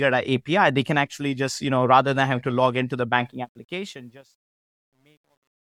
our API, they can actually just, you know, rather than having to log into the banking application, just make all those